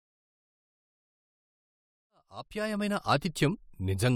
సిక్కింలోని స్థానిక ప్రజల ఆప్యాయమైన ఆతిథ్యం నిజంగా